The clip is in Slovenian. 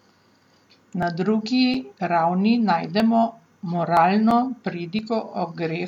Na drugi ravni najdemo moralno pridigo o grehu